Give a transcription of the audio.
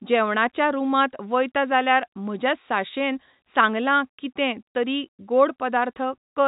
जेवणाच्या रूमांत वयतां जाल्यार म्हज्या साशेन सांगलां कितें तरी गोड पदार्थ कर